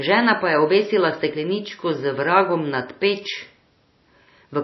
Žena pa je obesila stekleničko z vragom nad peč, v